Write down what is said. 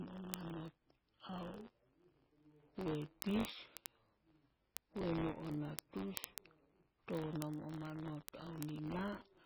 o manot ao huepis, huenu o natus tonom o manot ao nina,